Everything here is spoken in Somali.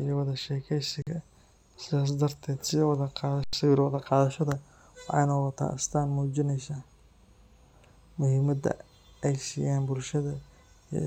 iyo wada sheekeysiga, sidaas darteed sawir wada qaadashada waxay noqotaa astaan muujinaysa muhiimadda ay siiyaan bulshada iyo